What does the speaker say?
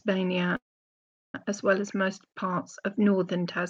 Tasmania as well as most parts of Northern